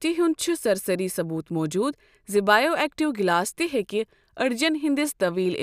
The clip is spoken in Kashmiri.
ہُنٛد چھُ سرسٔری ثٔبوٗت موجود زِ بایو ایٚکٹِو گلاس تہِ ہیٚکہِ أڈجن ہِنٛدِس طویل